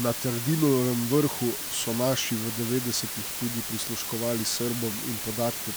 Na Trdinovem vrhu so naši v devetdesetih tudi prisluškovali Srbom in podatke